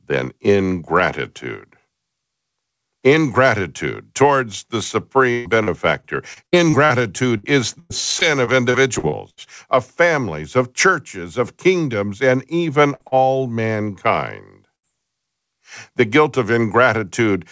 than ingratitude. Ingratitude towards the supreme benefactor. Ingratitude is the sin of individuals, of families, of churches, of kingdoms, and even all mankind. The guilt of ingratitude